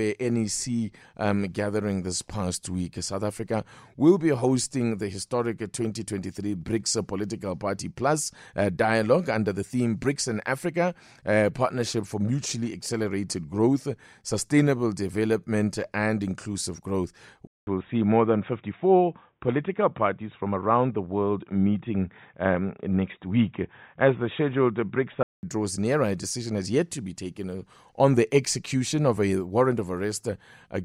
the NEC um, gathering this past week. South Africa will be hosting the historic 2023 BRICS Political Party Plus uh, dialogue under the theme BRICS and Africa a Partnership for Mutually Accelerated Growth, Sustainable Development, and Inclusive Growth, which will see more than 54 political parties from around the world meeting um, next week. As the scheduled BRICS summit draws nearer, a decision has yet to be taken uh, on the execution of a warrant of arrest